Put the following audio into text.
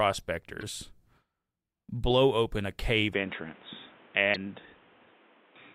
prospectors blow open a cave entrance and